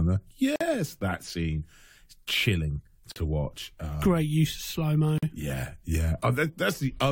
Yes, that scene is chilling to watch. Um, Great use of slow mo. Yeah, yeah. Oh, that, that's the other